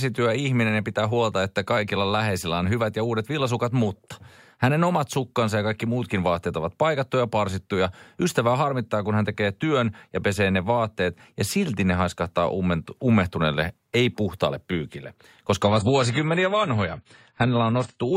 käsityöihminen ja pitää huolta, että kaikilla läheisillä on hyvät ja uudet villasukat, mutta – hänen omat sukkansa ja kaikki muutkin vaatteet ovat paikattuja ja parsittuja. Ystävää harmittaa, kun hän tekee työn ja pesee ne vaatteet ja silti ne haiskahtaa ummehtuneelle ei puhtaalle pyykille, koska ovat vuosikymmeniä vanhoja. Hänellä on nostettu